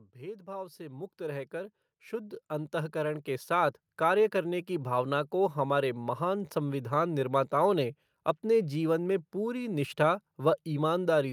भेदभाव से मुक्त रहकर शुद्ध अन्तःकरण के साथ कार्य करने की भावना को हमारे महान संविधान निर्माताओं ने अपने जीवन में पूरी निष्ठा व ईमानदारी